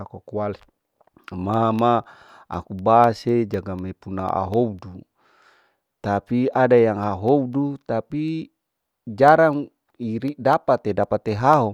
laku aku kuals mama aku base jaga me puna ahoudu tapi ada yang hahoudu tapi jarang iri dapate dapate haho